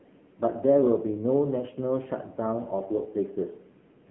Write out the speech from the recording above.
but there will be no national shutdown of workplaces